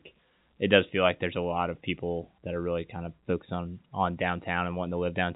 it does feel like there's a lot of people that are really kind of focused on on downtown and wanting to live